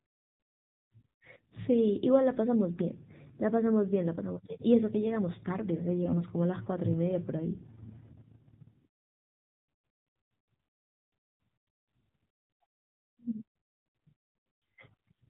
Sí, igual la pasamos bien, la pasamos bien, la pasamos bien. Y eso que llegamos tarde, o sea, llegamos como a las cuatro y media por ahí.